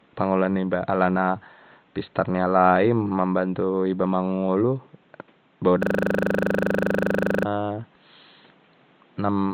pangoluan niba alana pistar ni alai mambantu iba mangolu bodat